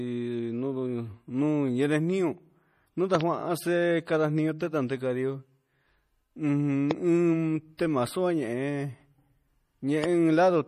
chi ñɨvi temasuañe ñehen helado